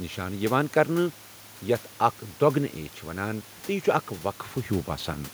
نِشانہٕ یِوان کرنہٕ یتھ اکھ دۄگنہٕ اے چھِ وَنان تہٕ یہِ چھُ اکھ وَقفہٕ ہیُو باسان۔